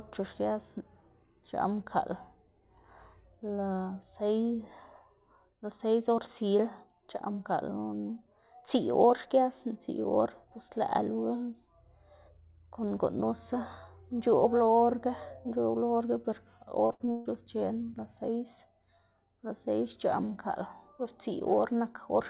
ocho xgesná xc̲h̲aꞌ mkaꞌl las seis, las seis or sil xc̲h̲aꞌ loná, tsiꞌ or xgesná tsiꞌ or pues lëꞌloga, kon gunusa nc̲h̲oꞌblá or ga nc̲h̲oꞌbla or ga ber or knu c̲h̲uschená las seis, las seis xc̲h̲aꞌ mkaꞌl ber tsiꞌ or nak or